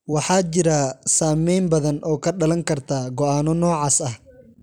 Waxaa jira saameyn badan oo ka dhalan karta go'aanno noocaas ah.